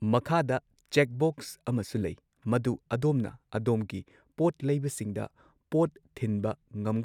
ꯃꯈꯥꯗ ꯆꯦꯛꯕꯣꯛꯁ ꯑꯃꯁꯨ ꯂꯩ, ꯃꯗꯨ ꯑꯗꯣꯝꯅ ꯑꯗꯣꯝꯒꯤ ꯄꯣꯠ ꯂꯩꯕꯁꯤꯡꯗ ꯄꯣꯠ ꯊꯤꯟꯕ ꯉꯝꯒꯗ꯭ꯔ